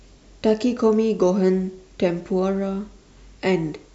Takikomi Gohan Tempura and